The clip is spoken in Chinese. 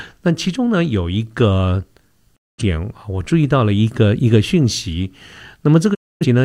那其中呢有一个点，我注意到了一个一个讯息。那么这个息呢，